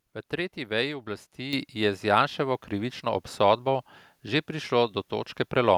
V tretji veji oblasti je z Janševo krivično obsodbo že prišlo do točke preloma.